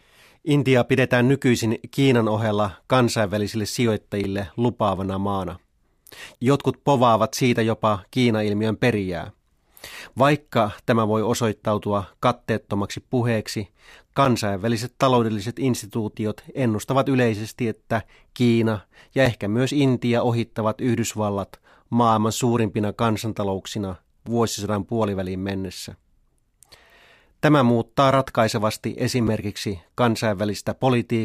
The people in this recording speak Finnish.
Intia pidetään nykyisin Kiinan ohella kansainvälisille sijoittajille lupaavana maana. Jotkut povaavat siitä jopa Kiina-ilmiön perijää. Vaikka tämä voi osoittautua katteettomaksi puheeksi, kansainväliset taloudelliset instituutiot ennustavat yleisesti, että Kiina ja ehkä myös Intia ohittavat Yhdysvallat maailman suurimpina kansantalouksina vuosisadan puoliväliin mennessä. Tämä muuttaa ratkaisevasti esimerkiksi kansainvälistä politiikkaa